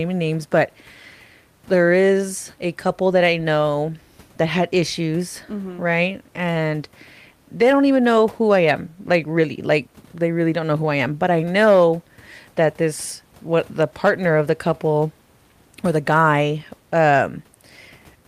any names, but there is a couple that I know that had issues, mm-hmm. right? And they don't even know who I am, like really, like they really don't know who I am. But I know that this what the partner of the couple or the guy, um,